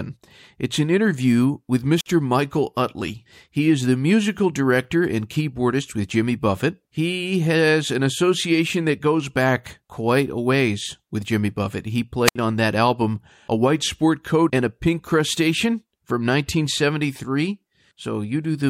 It's an interview with Mr. Michael Utley. He is the musical director and keyboardist with Jimmy Buffett. He has an association that goes back quite a ways with Jimmy Buffett. He played on that album A White Sport Coat and a Pink Crustacean from 1973. So you do the